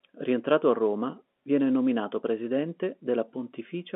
Rientrato a Roma, viene nominato presidente della Pontificia